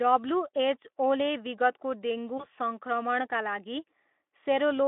डब्ल्युएचओले विगतको डेङ्गु सङ्क्रमणका लागि